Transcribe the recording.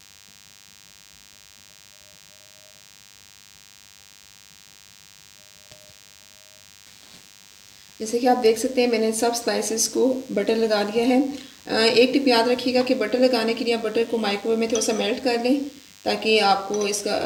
जैसे कि आप देख सकते हैं मैंने सब स्लाइसेस को बटर लगा दिया है एक टिप याद रखिएगा कि बटर लगाने के लिए आप बटर को माइक्रोवेव में थोड़ा सा मेल्ट कर लें ताकि आपको इसका